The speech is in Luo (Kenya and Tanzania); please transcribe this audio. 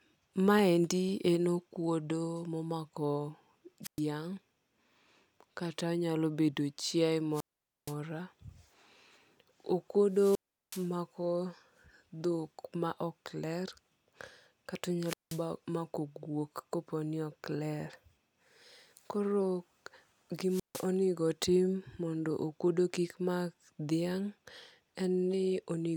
Ma endi en okuodo momako dhiang' kata nyalo bedo chiae amora. Okuodo mako dhok ma ok ler kata mako guok kopo ni ok ler. Koro gima onego tim mondo okuodo kik mak dhiang' en ni onego